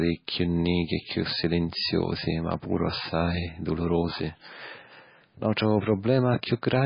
chiù nichi e chiù silinziusi, ma puru assai dulurusi. L’àutru problema chiù granni